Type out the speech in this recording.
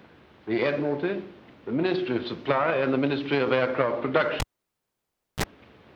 the Admiralty, the Ministry of Supply and the Ministry of Aircraft Production.